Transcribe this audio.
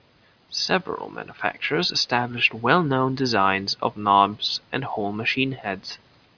Several manufacturers established well-known designs of knobs and whole machine heads.